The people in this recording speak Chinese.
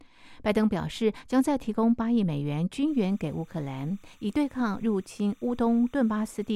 拜登表示，将再提供八亿美元军援给乌克兰，以对抗入侵乌东顿巴斯地